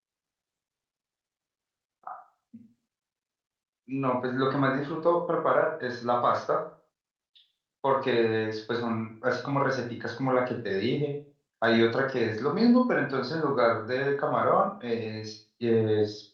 No, pues lo que más disfruto preparar es la pasta. porque es, pues son así como receticas como la que te dije. Hay otra que es lo mismo, pero entonces en lugar de camarón es, es